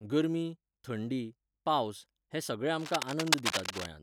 गर्मी, थंडी, पावस हे सगळे आमकां आनंद दितात गोंयांत.